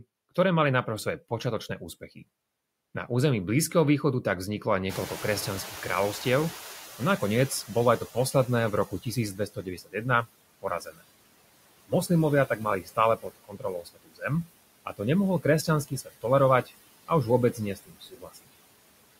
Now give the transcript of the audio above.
ktoré mali najprv svoje počiatočné úspechy. Na území Blízkeho východu tak vzniklo aj niekoľko kresťanských kráľovstiev, Nakoniec bolo aj to posledné v roku 1291 porazené. Moslimovia tak mali stále pod kontrolou svetú zem a to nemohol kresťanský svet tolerovať a už vôbec nie s tým súhlasiť.